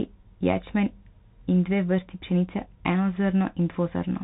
ječmen in dve vrsti pšenice, enozrno in dvozrno.